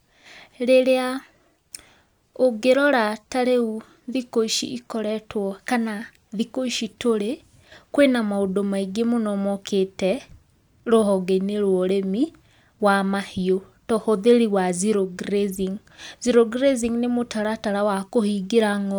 rĩrĩa ũngĩrora ta rĩũ thĩkũ icĩ ĩkoretwo kana thĩkũ ici tũrĩ kwĩna maũndũ maĩngĩ mũno mokĩte rũhonge inĩ rwa ũrĩmi wa mahiu, ta ũhũthĩri wa [zero grazing]. [Zero grazing] nĩ mũtara tara wa kũhĩngĩra